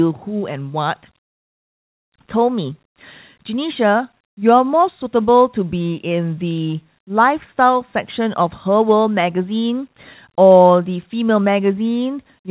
who and what, told me, Genecia, you're more suitable to be in the lifestyle section of Her World magazine or the female magazine, you